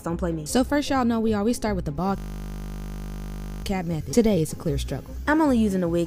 don't play me. So first y'all know we always start with the bald cap method. Today it's a clear struggle. I'm only using a wig